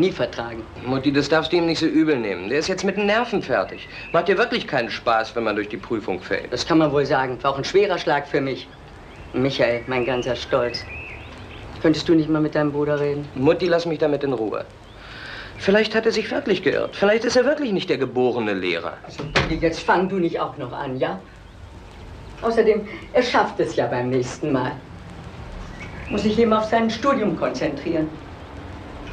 nie vertragen. Mutti, das darfst du ihm nicht so übel nehmen. Der ist jetzt mit den Nerven fertig. Macht dir wirklich keinen Spaß, wenn man durch die Prüfung fällt. Das kann man wohl sagen. War auch ein schwerer Schlag für mich. Michael, mein ganzer Stolz. Könntest du nicht mal mit deinem Bruder reden? Mutti, lass mich damit in Ruhe. Vielleicht hat er sich wirklich geirrt. Vielleicht ist er wirklich nicht der geborene Lehrer. Also, jetzt fang du nicht auch noch an, ja? Außerdem, er schafft es ja beim nächsten Mal. Muss ich eben auf sein Studium konzentrieren.